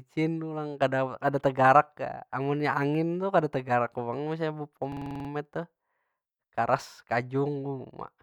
licin pulang, kada kada tegarak. Amunnya angin tu kada tegarak tu pang misalnya bepomade tuh. Karas kajung, uma.